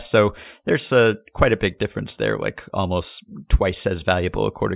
So there's a quite a big difference there, like almost twice as valuable according